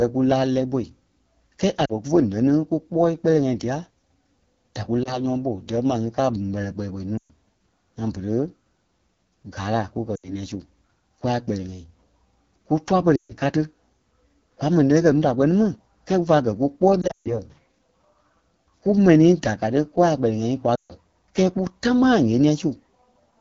kɛ́ kú láa lɛ́lɛɛ ɓôi. Kɛɛ a kɛ̀ kú fó nɛ́ ni kukpɔɔi kpɛlɛɛ ŋai dia da kú nyɔŋ ɓó díyɛ̂ máŋ ŋí káa m̀ɛlɛɛ kpɛɛ ɓe núu nyaŋ berei gaa la ku kɛ-ɣeniɛi su kúa a kpɛlɛɛ ŋai. Kú tûa-pere-ŋai ka tí kwa m̀ɛnii lɛ́lɛɛ kɛ núu da kpɛ́ni mi kɛɛ kúfa gɛ kukpɔɔi ɓelai díyɛɛ. Kumɛni da ka tí kûa a kpɛlɛɛ ŋai kwa kɛɛ ku támaa ŋ̀éniɛi su